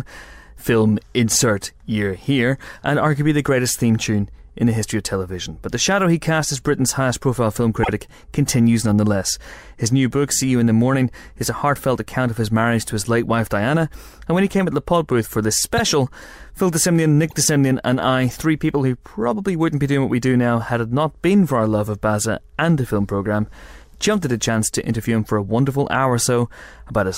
film insert year here, and arguably the greatest theme tune in the history of television. But the shadow he cast as Britain's highest profile film critic continues nonetheless. His new book, See You in the Morning, is a heartfelt account of his marriage to his late wife Diana. And when he came at the pod booth for this special, Phil de Semlyen, Nick de Semlyen, and I, three people who probably wouldn't be doing what we do now had it not been for our love of Baza and the film programme, jumped at a chance to interview him for a wonderful hour or so about his